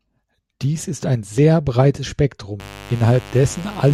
Dies ist ein sehr breites Spektrum, innerhalb dessen alles